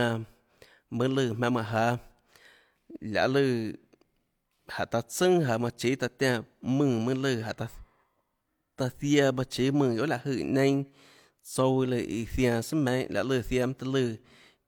jaå manã chíâ taã tiánã mùnã mønâ lùã jánhå taã ziaã manã chíâ mùnã guiohà láhå jøè neinâ tsouâ lùã iã zianã tsùà meinhâ lahê lùã ziaã mønâ tøê lùã